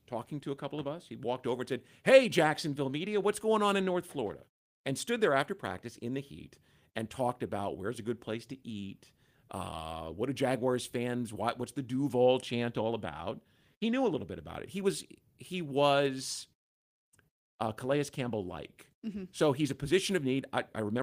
talking to a couple of us. He walked over and said, Hey, Jacksonville media, what's going on in North Florida? And stood there after practice in the heat and talked about where's a good place to eat, uh, what do Jaguars fans, why, what's the Duval chant all about? He knew a little bit about it. He was, he was uh, Calais Campbell like. Mm-hmm. So he's a position of need. I, I remember